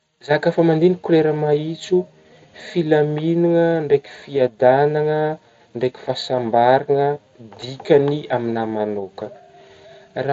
Za ka fa mandigniky kolera maitso filamignagna ndraiky fiadagnagna ndraiky fahasambaragna dikagny aminah manôkagna